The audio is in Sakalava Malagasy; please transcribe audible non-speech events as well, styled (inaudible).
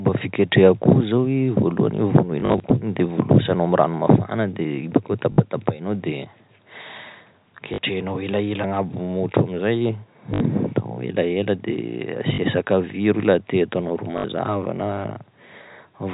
fiketreha akoho zao i: voalohany eo vonoinao akoho igny de volosanao amy rano mafana, de bakeo tapatapahinao de (noise) ketrehanao elaela agnabo motro am'zay i, atao elaela de asia sakaviro laha te hataonao ro mazava, na